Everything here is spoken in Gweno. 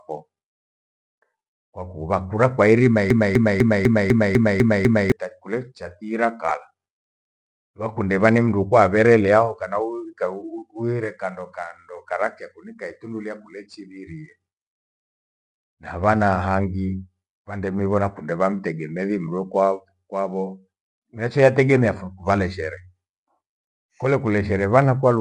ghako. Kwaku vakura kwae rima kuleta kulecha thihira kala. Wakunde vani mndu kwa vere lehau kana uwiwika u- ughire kando kando kara kyakunika itundu lia kule chidi rie. Na vana hangi vandemivona kunde vamtegemethi mreo kwau kwagho. Mrechi ategemea pho valechare kole kulereshe vana